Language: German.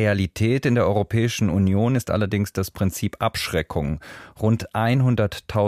Realität in der Europäischen Union ist allerdings das Prinzip Abschreckung. Rund 100.000